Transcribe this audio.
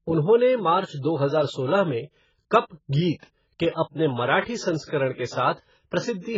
उन्होंने मार्च दो हजार सोलह में "कप गीत" के अपने मराठी संस्करण के साथ प्रसिद्धि